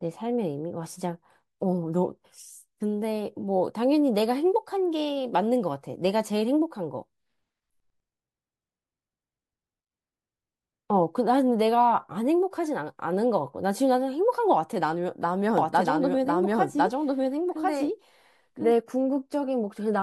내 삶의 의미? 와, 진짜, 어, 너, 근데, 뭐, 당연히 내가 행복한 게 맞는 것 같아. 내가 제일 행복한 거. 어, 그, 난 내가 안 행복하진 않, 않은 것 같고. 나 지금 나는 행복한 것 같아. 나면, 나면. 나 정도면 행복하지? 근데 내 궁극적인 목표,